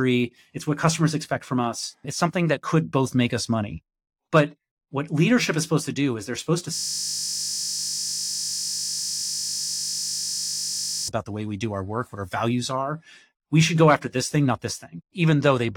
It's what customers expect from us. It's something that could both make us money. But what leadership is supposed to do is they're supposed to about the way we do our work, what our values are, we should go after this thing, not this thing, even though they